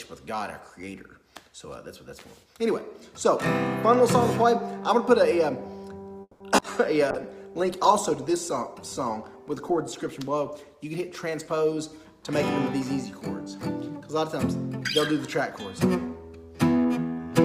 with God, our Creator. So uh, that's what that's for. Anyway, so fun little song to play. I'm gonna put a um, a uh, link also to this song, song with the chord description below. You can hit transpose to make it into these easy chords. Because a lot of times they'll do the track chords.